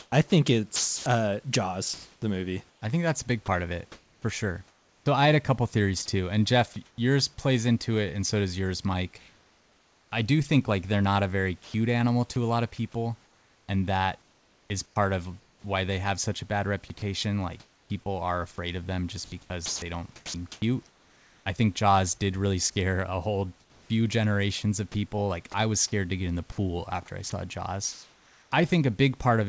I think it's uh, Jaws the movie. I think that's a big part of it, for sure. So I had a couple theories too. And Jeff, yours plays into it, and so does yours, Mike. I do think like they're not a very cute animal to a lot of people, and that is part of why they have such a bad reputation. Like people are afraid of them just because they don't seem cute. I think Jaws did really scare a whole few generations of people. Like I was scared to get in the pool after I saw Jaws. I think a big part of